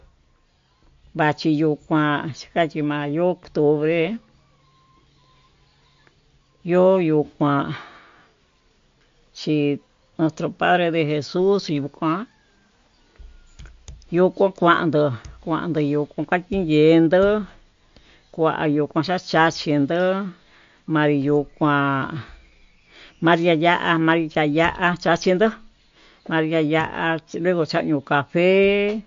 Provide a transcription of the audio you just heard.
vachi yuu kuan chika chimayo octubre yo yo kuan chi nuestro padre de jesus xii yuu kuan yoko kuandó kuando yuu kukaki yendó kuayu kuaxha xhachindó, manri yuu kuan manri'a ya'a manri'a ya'á chachendo manri'a ya'á luego chanio cafe